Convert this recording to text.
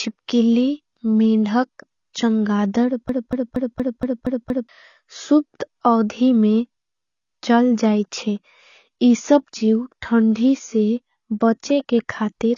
छिपकेली, मेढख, चंगाधर, सुप्त अवधी में चल जायच्छे। इसब जीव थंधी से बचे के खातिर